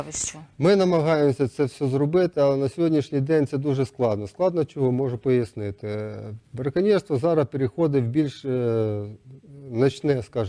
явищу? Ми намагаємося це все зробити, але на сьогоднішній день це дуже складно. Складно чого можу пояснити. Браконьєрство зараз переходить в більш е, ночне, скажімо